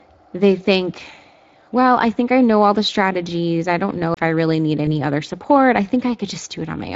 they think, well, I think I know all the strategies. I don't know I really need any other support. I think I could just do it on my